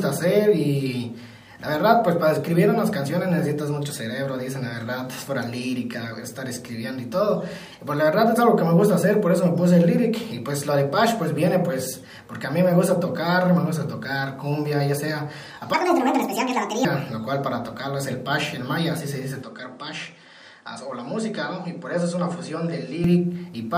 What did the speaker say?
hacer y la verdad, pues para escribir unas canciones necesitas mucho cerebro, verdad, fuera lírica, estar escribiendo y todo. Pues la verdad es algo que me gusta hacer, por eso me puse el lyric y pues lo de Pash pues viene pues porque a mí me gusta tocar, me gusta tocar cumbia, ya sea, aparte un instrumento en especial que es la batería, lo cual para tocarlo es el Pash en maya, así se dice tocar Pash o la música, ¿no? Y por eso es una fusión de lyric y